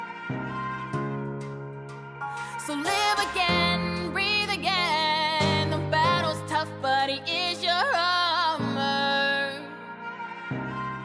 So live again.